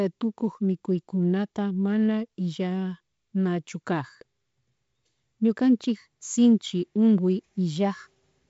tukuk mikuykunata mana illanachu kak, ñukanchik sinchi unkuy illak